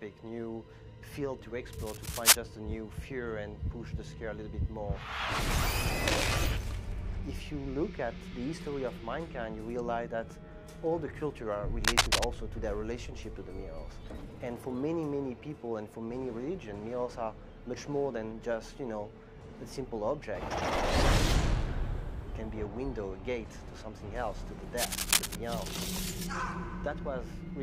new field to explore, to find just a new fear and push the scare a little bit more. If you look at the history of mankind, you realize that all the culture are related also to their relationship to the mirrors, And for many, many people and for many religion, mirrors are much more than just, you know, a simple object. It can be a window, a gate to something else, to the death, to the beyond. That was